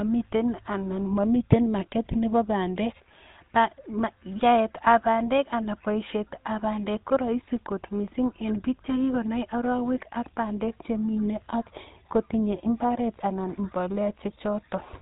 momi anan kobek indonyoo Nebo bandek. Yaetab bandek anan boishietab bandek KO roisi kot, missing en bik chekikonai arawekab bandek ak bandek chemine. Ak koteme imbaaret anan imbolea chechotok.